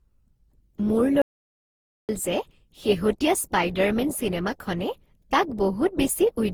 মোৰ যে শেহতীয়া স্পাইডাৰমেন চিনেমাখনে তাক বহুত বেছি